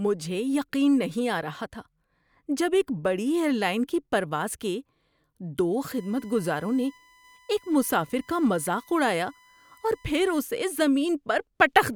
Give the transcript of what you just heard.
مجھے یقین نہیں آ رہا تھا جب ایک بڑی ایئر لائن کی پرواز کے دو خدمت گزاروں نے ایک مسافر کا مذاق اڑایا اور پھر اسے زمین پر پٹخ